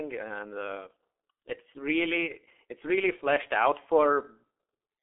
and uh, it's really it's really fleshed out for